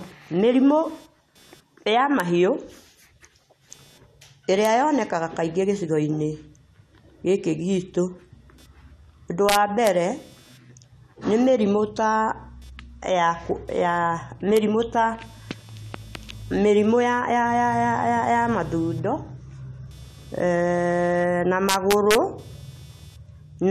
Mĩrimũ ya mahiũ ĩrĩa yonekaga kaingĩ gĩcigoinĩ gĩkĩ gitũ, ũndũ wa mbere, ni mĩrimũ ta ya [uuh], mĩrimũ ta ya mathũndo Mmh na magũrũ, na